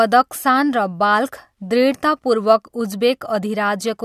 बदक्सान र बाल्ख दृढतापूर्वक उज्बेक अधिराज्यको